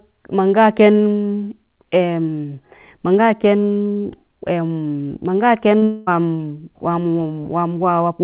mọnga kẹn mọnga kẹn wam ma